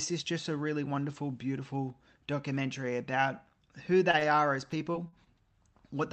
is just a really wonderful, beautiful documentary about who they are as people, what